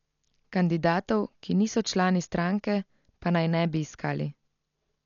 Kandidatov, ki niso člani stranke, pa naj ne bi iskali.